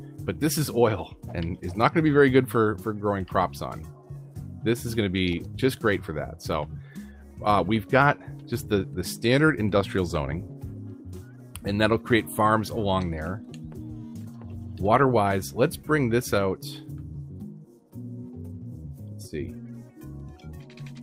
But this is oil and is not going to be very good for, for growing crops on. This is going to be just great for that. So uh, we've got just the, the standard industrial zoning. And that'll create farms along there. Water-wise, let's bring this out. Let's see.